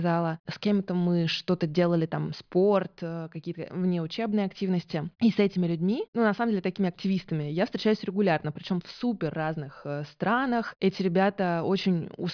рассказала. С кем-то мы что-то делали, там, спорт, э, какие-то внеучебные активности. И с этими людьми, ну, на самом деле, такими активистами, я встречаюсь регулярно, причем в супер разных э, странах. Эти ребята очень